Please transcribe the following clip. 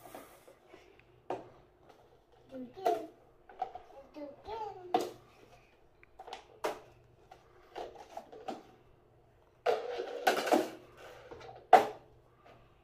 You